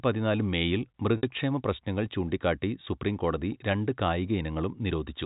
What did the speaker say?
പതിനാല് മേയിൽ, മൃഗക്ഷേമ പ്രശ്നങ്ങൾ ചൂണ്ടിക്കാട്ടി സുപ്രീം കോടതി രണ്ട് കായിക ഇനങ്ങളും നിരോധിച്ചു.